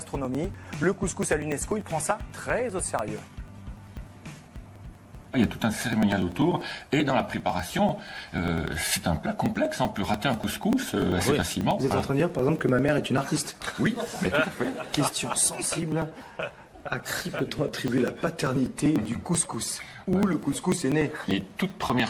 gastronomie. Le couscous à l'UNESCO, il prend ça très au sérieux. Ah, il y a tout un cérémonial autour. Et dans la préparation, euh, c'est un plat complexe. On peut rater un couscous euh, assez facilement. Vous êtes en train de dire, par exemple, que ma mère est une artiste Oui, mais tout à fait. Question sensible. À qui peut-on attribuer la paternité du couscous Où le couscous est né Les toutes premières